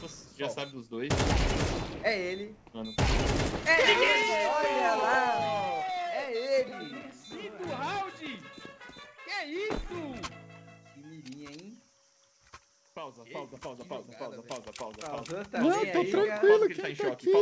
Costas, já Sol. sabe dos dois. É ele. Mano. É ele! Olha lá! É ele! Quinto round! Que isso? Que mirinha, hein? Pausa, pausa, pausa, pausa, pausa, tá pausa, pausa, pausa. pausa. Mano, tô tranquilo, quem tá, tá, choque, aqui,